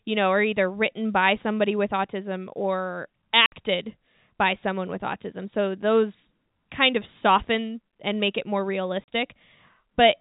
you know, are either written by somebody with autism or acted by someone with autism. So those kind of soften and make it more realistic but